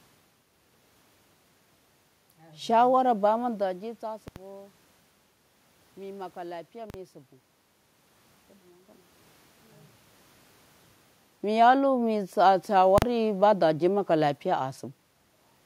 shawara ba mudabi tsa subu mi maka lapiya misubu miya lu mi tsa shawa bada bi maka lapiya asim